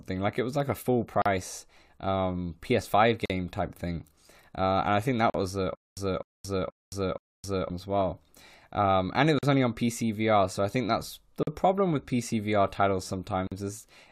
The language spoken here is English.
something. Like it was like a full price um, PS5 game type thing. Uh, and I think that was a, uh, as well. Um, and it was only on PC VR, so I think that's the problem with PC VR titles sometimes is